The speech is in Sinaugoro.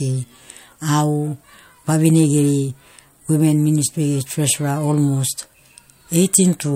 kekei au vavine geri wimen ministri geri treshra olmost 18 tu